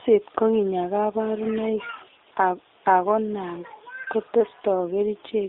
ko kinyaa kabarunaik ago nan kotesto kerichek